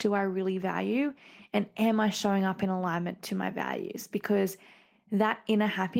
do I really value? And am I showing up in alignment to my values? Because that inner